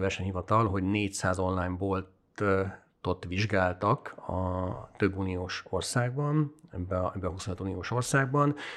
versenyhivatal, hogy 400 online bolt ott vizsgáltak a több uniós országban, ebbe a, ebbe a 25 uniós országban,